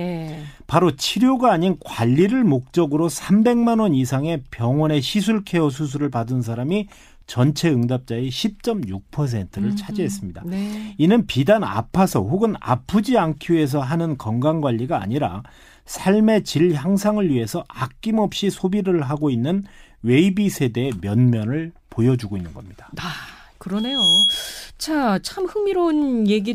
예. 바로 치료가 아닌 관리를 목적으로 300만 원 이상의 병원의 시술 케어 수술을 받은 사람이 전체 응답자의 10.6%를 차지했습니다. 네. 이는 비단 아파서 혹은 아프지 않기 위해서 하는 건강 관리가 아니라 삶의 질 향상을 위해서 아낌없이 소비를 하고 있는 웨이비 세대의 면면을 보여주고 있는 겁니다. 아. 그러네요. 자, 참 흥미로운